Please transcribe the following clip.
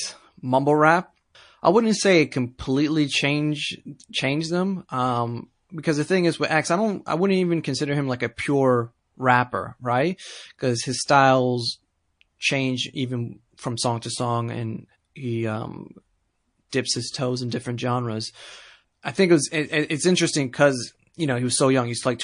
mumble rap. I wouldn't say it completely changed changed them. Um, because the thing is with X, I don't, I wouldn't even consider him like a pure rapper, right? Because his styles change even from song to song, and he um, dips his toes in different genres. I think it was it, it's interesting because you know he was so young; he's like